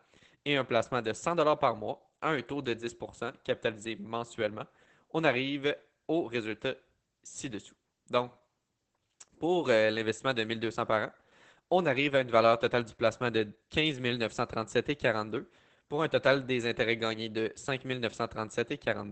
et un placement de 100 par mois à un taux de 10 capitalisé mensuellement, on arrive au résultat ci-dessous. Donc, pour euh, l'investissement de 1200 par an, on arrive à une valeur totale du placement de 15 937,42 pour un total des intérêts gagnés de 5 937,42.